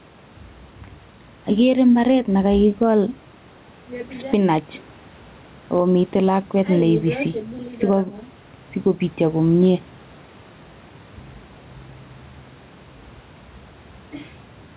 Kigeere ngw'ek chekakikol spinach, akomiten lakwet neibisi sikobityoo komie